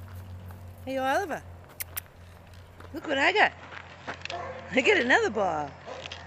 Hey, Oliver. Look what I got. I get another ball.